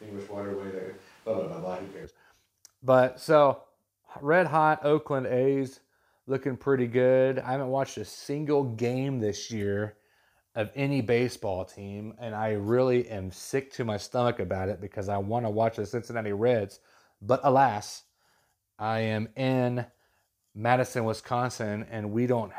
waterway that could blah blah blah blah. Who cares? But so red hot Oakland A's looking pretty good. I haven't watched a single game this year of any baseball team, and I really am sick to my stomach about it because I want to watch the Cincinnati Reds, but alas, I am in Madison, Wisconsin, and we don't